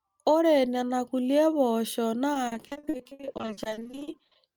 Ore nenakulie poosho naa kepiki olchani